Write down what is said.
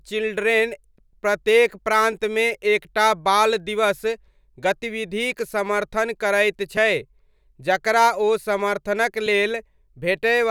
children प्रत्येक प्रान्तमे एक टा बाल दिवस गतिविधिक समर्थन करैत छै, जकरा ओ समर्थनक लेल भेटयवला